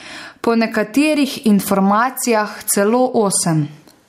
Po nekaterih informacijah celo osem.